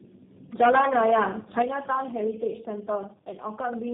Jalan Raya Chinatown Heritage Centre and Hougang Green